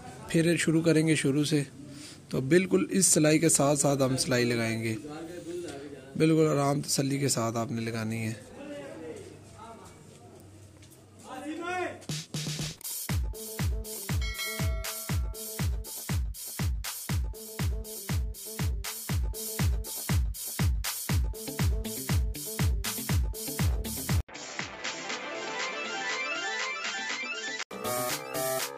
फिर शुरू करेंगे शुरू से तो बिल्कुल इस सिलाई के साथ साथ हम सिलाई लगाएंगे बिल्कुल आराम तसली के साथ आपने लगानी है